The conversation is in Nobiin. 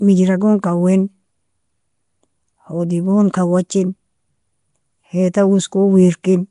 mejragon, kawin hodigon kawajn, hita oskon wirkin,